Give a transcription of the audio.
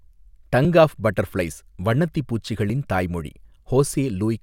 tongue of butterflies வண்ணத்திப்பூச்சிகளின் தாய்மொழி Jose லூய்